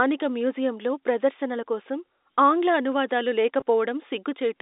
స్థానిక మ్యూజియంలో ప్రదర్శనల కోసం ఆంగ్ల అనువాదాలు లేకపోవడం సిగ్గుచేటు.